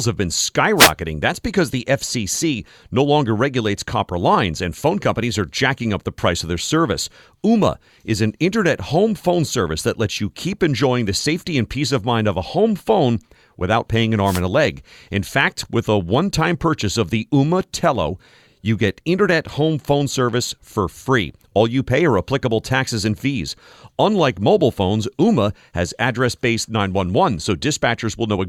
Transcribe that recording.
have been skyrocketing. That's because the FCC no longer regulates copper lines and phone companies are jacking up the price of their service. Ooma is an internet home phone service that lets you keep enjoying the safety and peace of mind of a home phone without paying an arm and a leg. In fact, with a one time purchase of the Ooma Telo, you get internet home phone service for free. All you pay are applicable taxes and fees. Unlike mobile phones, Ooma has address based 911, so dispatchers will know